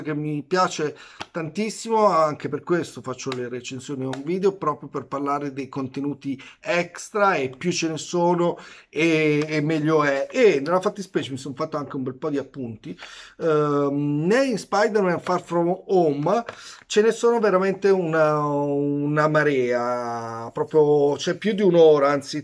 che mi piace tantissimo anche per questo faccio le recensioni a un video proprio per parlare dei contenuti extra e più ce ne sono e, e meglio è e nella fattispecie mi sono fatto anche un bel po' di appunti uh, né in Spider-Man Far From Home ce ne sono veramente una, una marea, proprio c'è cioè più di un'ora, anzi